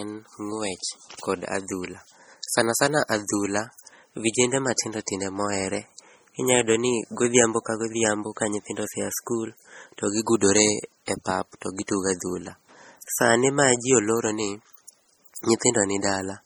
en ngwech kod adhula, sana sana adhula vijende matindo tindo ema ohere, inya yudo ni godhiambo ka godhiambo ka nyithindo ose ya skul to gigudore e pap to gitugo adhula. Sani ma jii oloro ni nythndo ni dala